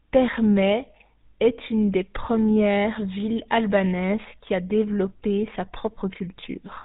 Përmet est une des premières villes albanaises qui a développée sa propre culture.